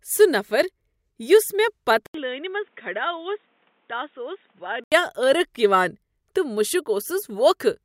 سُہ نفر یُس مےٚ پتہٕ لٲنہ منٛز کھڑا اوس، تس اوس واریاہ عرق یوان تہٕ مشک اوسس ووکھٕ۔